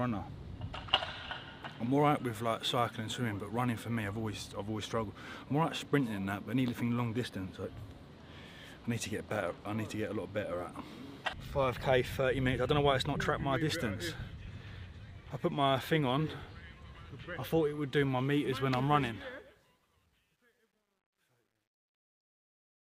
runner. I'm alright with like cycling and swimming, but running for me, I've always I've always struggled. I'm alright sprinting and that, but anything long distance, like, I need to get better. I need to get a lot better at. 5k, 30 minutes. I don't know why it's not tracked my distance. I put my thing on. I thought it would do my meters when I'm running. 30 minutes, 5k, shocking.